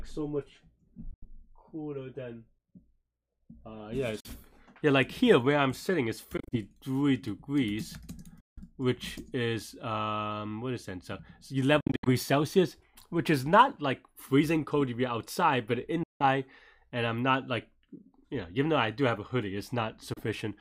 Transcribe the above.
so much cooler than, uh, yeah, it's, yeah, like here where I'm sitting is 53 degrees, which is, um, what is that, so 11 degrees Celsius, which is not like freezing cold to be outside, but inside, and I'm not like yeah, even though I do have a hoodie, it's not sufficient.